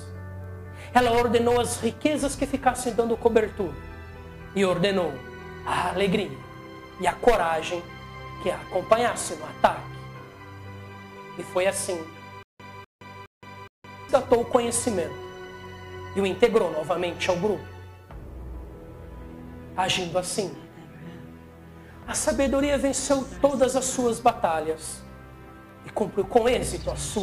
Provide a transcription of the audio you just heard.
Ela ordenou as riquezas que ficassem dando cobertura e ordenou a alegria e a coragem que a acompanhasse no ataque. E foi assim resgatou o conhecimento e o integrou novamente ao grupo agindo assim. A sabedoria venceu todas as suas batalhas e cumpriu com êxito a sua